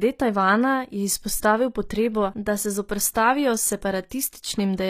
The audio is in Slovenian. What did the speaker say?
Tajvana je izpostavil potrebo, da se zoperstavijo separatističnim